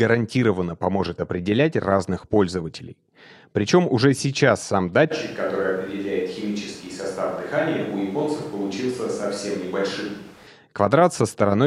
гарантированно поможет определять разных пользователей. Причем уже сейчас сам датчик, который определяет химический состав дыхания, у японцев получился совсем небольшим. Квадрат со стороной